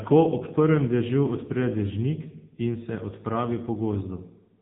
Tako ob prvem dežju odpre dežnik in se odpravi po gozdu.